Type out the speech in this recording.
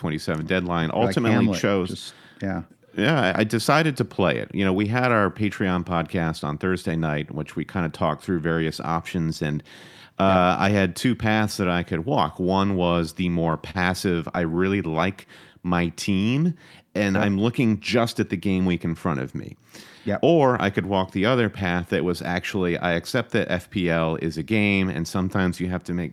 27 deadline. Ultimately, like Hamlet, chose just, yeah. Yeah, I decided to play it. You know, we had our Patreon podcast on Thursday night, in which we kind of talked through various options, and uh, yeah. I had two paths that I could walk. One was the more passive. I really like my team, and yeah. I'm looking just at the game week in front of me. Yep. Or I could walk the other path that was actually I accept that FPL is a game and sometimes you have to make